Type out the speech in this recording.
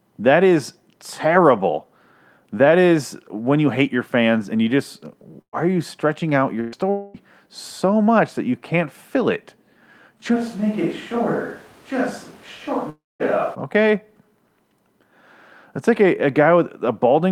That is terrible that is when you hate your fans and you just why are you stretching out your story so much that you can't fill it just make it shorter just shorten up okay it's like a, a guy with a balding